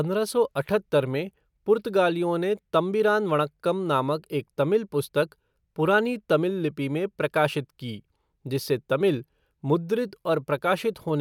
पंद्रह सौ अठहत्तर में, पुर्तगालियों ने 'थंबीरान वनक्कम' नामक एक तमिल पुस्तक पुरानी तमिल लिपि में प्रकाशित की, जिससे तमिल मुद्रित और प्रकाशित होने